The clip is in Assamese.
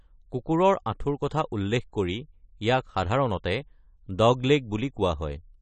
কুকুৰৰ আঁঠুৰ কথা উল্লেখ কৰি ইয়াক সাধাৰণতে ‘ডগলেগ’ বুলি কোৱা হয়।